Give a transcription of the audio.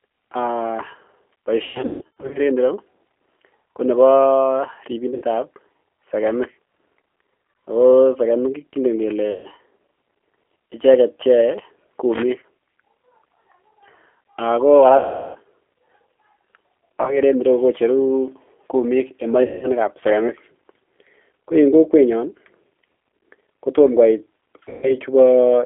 [um]Boisyoni ko neboo ribindetab sekemik , oko segemik kingen kele icheket cheyoe kumik ako kora kocheru kumiken maingonikkab segemik ko en kokwenyon kotomkoit ingoraik